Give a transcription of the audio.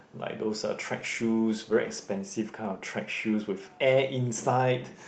like those ah track shoes very expensive kind of track shoes with air inside